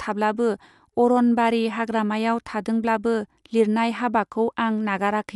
थाब्लाबो अरन बारि हाग्रामायाव थादोंब्लाबो लिरनाय हाबाखौं आं नागाराखैमोन.